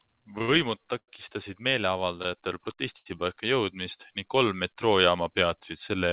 Võimud takistasid meeleavaldajatel protestipaika jõudmist ning kolm metroojaama peatasid selle